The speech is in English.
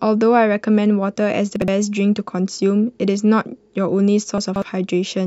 although I recommend water as the best drink to consume IT is not your only source of hydration